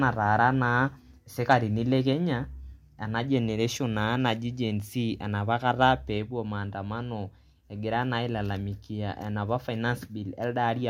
natara isikarini le Kenya ena generation naji [Gen Z enopakata pewuo maandamano egira naa ailalamikia enopa finance bill elde ari